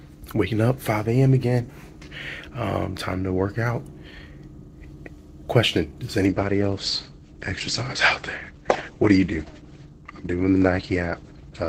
waking up 5 a.m. again. Um, time to work out. Question Does anybody else exercise out there? What do you do? I'm doing the Nike app.